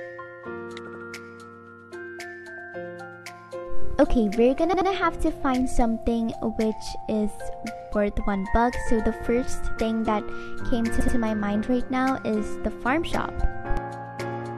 Okay, we're gonna have to find something which is worth one buck. So the first thing that came to my mind right now is the farm shop.